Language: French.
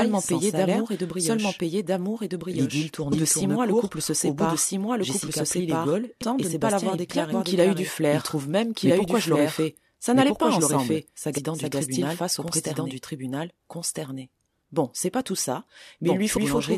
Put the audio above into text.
sans salaire, seulement payé d'amour et de brioche. L'idylle tourne de six mois le couple se sépare. Jessica plie les gaules content de ne pas l'avoir déclaré. même qu'il a eu du flair. Mais pourquoi je l'aurais fait Ça n'allait pas ensemble, s'agace-t-il président du tribunal, consterné. Bon, c'est pas tout ça, mais il lui faut boulangerie